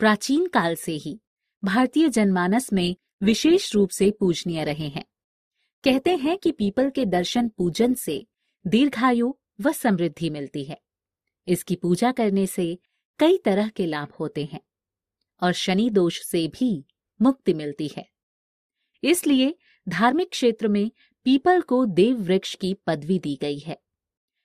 प्राचीन काल से ही भारतीय जनमानस में विशेष रूप से पूजनीय रहे हैं कहते हैं कि पीपल के दर्शन पूजन से दीर्घायु व समृद्धि मिलती है इसकी पूजा करने से कई तरह के लाभ होते हैं और शनि दोष से भी मुक्ति मिलती है इसलिए धार्मिक क्षेत्र में पीपल को देव वृक्ष की पदवी दी गई है